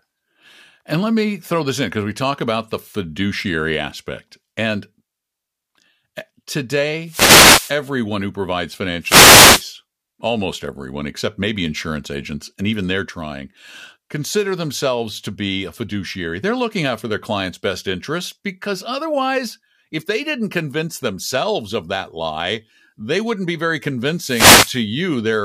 And let me throw this in because we talk about the fiduciary aspect. And Today, everyone who provides financial advice, almost everyone, except maybe insurance agents, and even they're trying, consider themselves to be a fiduciary. They're looking out for their client's best interest because otherwise, if they didn't convince themselves of that lie, they wouldn't be very convincing to you, their